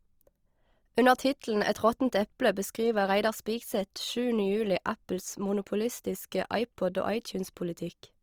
Under tittelen "Et råttent eple" beskriver Reidar Spigseth 7. juli Apples monopolistiske iPod- og iTunes-politikk.